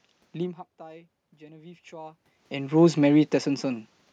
Lim Hak Tai Genevieve Chua and Rosemary Tessensohn